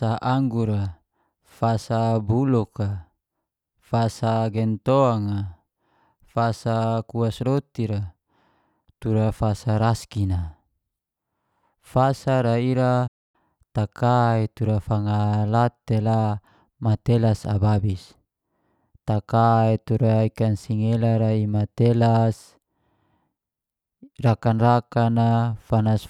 anggur ra, fasa bulog a, fasa gentong a, fasa kuas roti ra, tura fas raskin a. Fasa ra ira taka tura fanga la tela matelas ababis. Taka i tura ikan singekar a matelas, rakan-rakan a